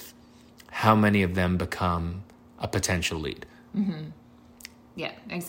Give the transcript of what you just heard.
how many of them become a potential lead. Mm-hmm. Yeah,